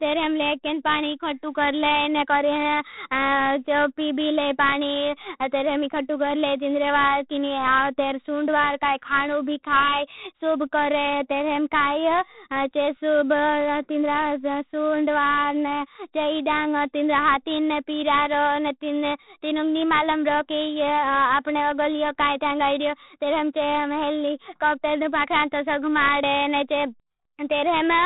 तेरें लेकें पानी खटू कर ले ने करेन। चो पीबी ले पानी तेरें मी खटू कर ले। जिन्द्रेवार तीने आओ तेर सुन्दवार काई खानू भी खाई सुब करे। तेरें काई चे सुब तीन रहा सुन्दवार ने चे इदंग तीन रहा। तीन पी तीन उँदी मालंबर अपने गलीओ काई ताइंगारीओ तेरहें चे। हलडी काफ्टेड ने पाख़रान तो सग भुमादे ने चे